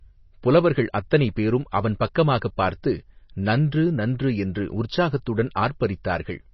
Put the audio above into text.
புலவர்கள் அத்தனைபேரும் அவன் பக்கமாகப் பார்த்து நன்று நன்று என்று உற்சாகத்துடன் ஆர்ப்பரித்தார்கள்.